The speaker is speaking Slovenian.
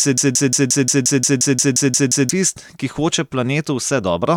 pacifist, ki hoče planetu vse dobro?